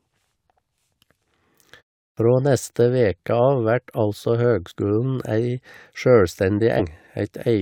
Frå neste veke av vert altså høgskulen ei sjølvstendig , eit